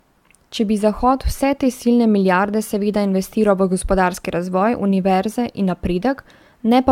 Če bi Zahod vse te silne milijarde seveda investiral v gospodarski razvoj, univerze in napredek, ne